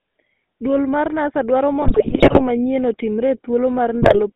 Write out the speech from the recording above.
Duo mar NASA dwaro mondo yiero manyien otimre e thuolo mar ndalo